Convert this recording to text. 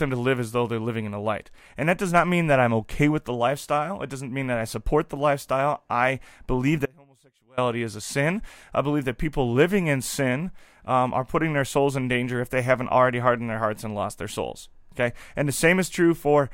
them to live as though they're living in the light. And that does not mean that I'm okay with the lifestyle. It doesn't mean that I support the lifestyle. I believe that homosexuality is a sin. I believe that people living in sin um, are putting their souls in danger if they haven't already hardened their hearts and lost their souls. Okay? And the same is true for